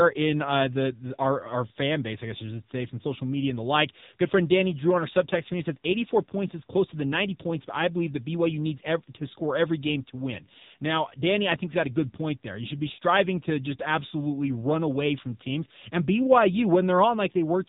in the, the, our, our fan base, I guess I should say, from social media and the like. Good friend Danny Drew on our subtext community says 84 points is close to the 90 points, but I believe the BYU needs ev- to score every game to win. Now, Danny, I think's got a good point there. You should be striving to just absolutely run away from teams. And BYU, when they're on like they were